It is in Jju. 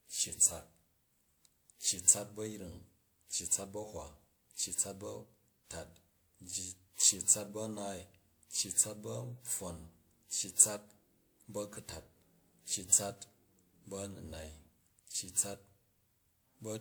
cyi tsat, cyi tsat bu a̱yring, cyi tsat bu a̱hwa, cyi tsat bu a̱tat, cyi tsat bu a̱naai, cyi tsat bu a̱pfown, cyi tsat bu a̱ku̱tat, cyi tsat bu a̱ninai, cyi tsat bu